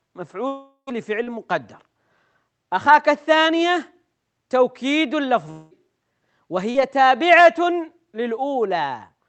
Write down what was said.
مفعول لفعل مقدر أخاك الثانية توكيد لفظي وهي تابعة للأولى